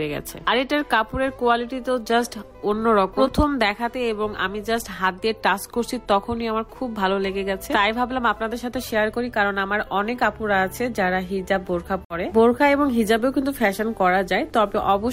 গেছে আর এটার কাপড়ের কোয়ালিটি তো জাস্ট অন্যরকম প্রথম দেখাতে এবং আমি জাস্ট হাত দিয়ে টাচ করছি তখনই আমার খুব ভালো লেগে গেছে তাই ভাবলাম আপনাদের সাথে শেয়ার করি কারণ আমার অনেক আপুরা আছে যারা হিজাব বোরখা পরে বোরখা এবং হিজাবেও কিন্তু ফ্যাশন করা যায় তবে